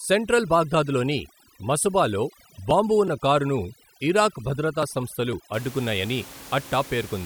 Central బాగ్దాద్లోని మసబాలో బాంబు ఉన్న కారును ఇరాక్ భద్రతా సంస్థలు అడ్డుకున్నాయని అట్టా పేర్కొంది.